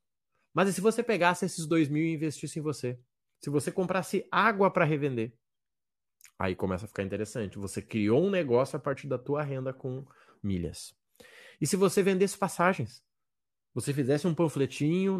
Mas e se você pegasse esses 2 mil e investisse em você? Se você comprasse água para revender? Aí começa a ficar interessante. Você criou um negócio a partir da tua renda com milhas. E se você vendesse passagens? Você fizesse um panfletinho